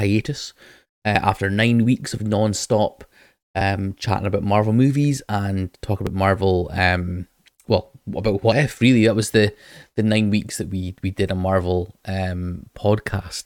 hiatus uh, after nine weeks of non stop um, chatting about Marvel movies and talking about Marvel. Um, well, about what if really? That was the the nine weeks that we we did a Marvel um podcast